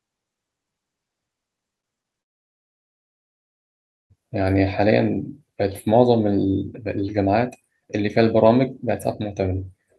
يعني حاليا بقت في معظم ال- الجامعات اللي فيها البرامج بقت ساعات معتمدة